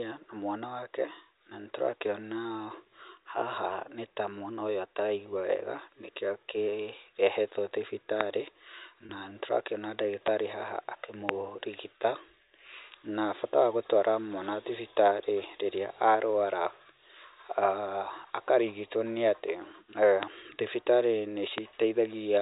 na mwana wake, na nĩ tũrakĩona haha nĩ ta mwana ũyũ ataraigua wega nĩkĩo akĩrehetwo thibitarĩ, na nĩ tũrakĩona ndagĩtarĩ haha akĩmũrigita. Na bata wa gũtwara mwana thibitarĩ rĩrĩa arũara akarigitwo nĩ atĩ, thibitarĩ nĩ citeithagia